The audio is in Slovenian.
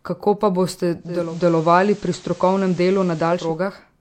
Kako pa boste delovali pri strokovnem delu na daljših progah?